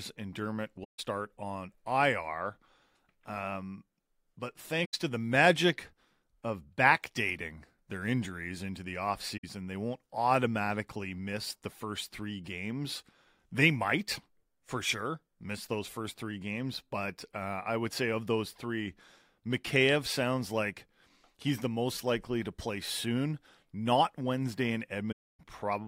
and Dermott will start on IR. Um, but thanks to the magic of backdating their injuries into the offseason, they won't automatically miss the first three games. They might, for sure missed those first three games, but uh, I would say of those three, Mikheyev sounds like he's the most likely to play soon. Not Wednesday in Edmonton, probably,